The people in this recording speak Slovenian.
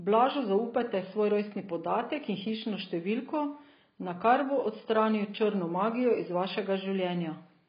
Blažu zaupajte svoj rojstni podatek in hišno številko, nakar bo odstranil črno magijo iz vašega življenja!